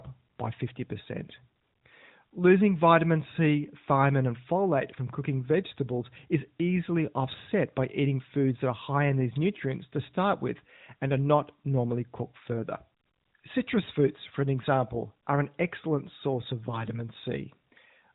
by 50%. Losing vitamin C, thiamine, and folate from cooking vegetables is easily offset by eating foods that are high in these nutrients to start with and are not normally cooked further. Citrus fruits, for an example, are an excellent source of vitamin C.